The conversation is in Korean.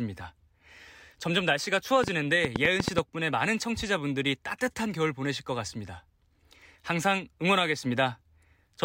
믿습니다. 점점 날씨가 추워지는데 예은 씨 덕분에 많은 청취자분들이 따뜻한 겨울 보내실 것 같습니다. 항상 응원하겠습니다.